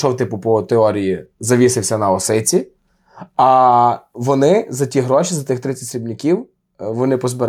пішов, типу, по теорії, завісився на осиці. А вони за ті гроші, за тих 30 срібняків, е, вони позбирали